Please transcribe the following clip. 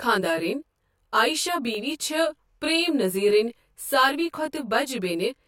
خانٛدارِنۍ عائشہ بیوی چھےٚ پریم نذیرٕنۍ ساروٕے کھۄتہٕ بَجہِ بیٚنہِ